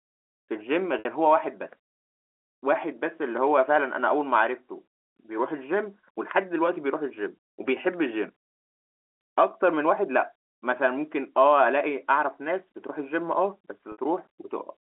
في الجيم غير هو واحد بس واحد بس اللي هو فعلا انا اول ما عرفته بيروح الجيم ولحد دلوقتي بيروح الجيم وبيحب الجيم اكتر من واحد لا مثلا ممكن اه الاقي اعرف ناس بتروح الجيم اه بس بتروح وتقع